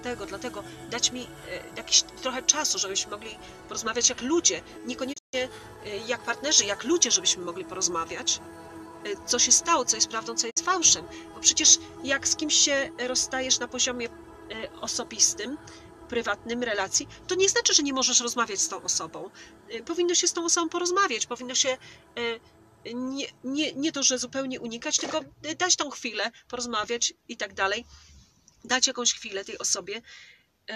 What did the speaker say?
dlatego, dlatego dać mi jakiś trochę czasu, żebyśmy mogli porozmawiać jak ludzie, niekoniecznie jak partnerzy, jak ludzie, żebyśmy mogli porozmawiać E, co się stało, co jest prawdą, co jest fałszem. Bo przecież jak z kimś się rozstajesz na poziomie e, osobistym, prywatnym relacji, to nie znaczy, że nie możesz rozmawiać z tą osobą. E, powinno się z tą osobą porozmawiać, powinno się nie, nie, nie to, że zupełnie unikać, tylko dać tą chwilę, porozmawiać i tak dalej, dać jakąś chwilę tej osobie,